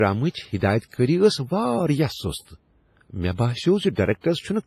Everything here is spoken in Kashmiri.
ڈراما ہچ ہدایتکاری ٲس وارایاہ سُست۔ مےٚ باسیوٚو ز، ڈایریکٹرس چھُنہ